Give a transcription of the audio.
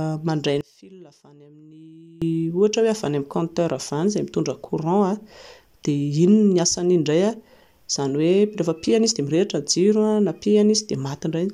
mandray ny fil avy any amin'ny, ohatra hoe avy any amin'ny compteur avy any izay mitondra courrant dia iny ny asan'iny indray izany hoe rehefa pihina izy dia mirehitra ny jiro na pihina izy dia maty indray ny